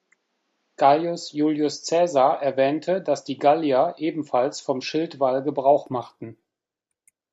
Gaius Iulius Caesar erwähnte, dass die Gallier ebenfalls vom Schildwall Gebrauch machten.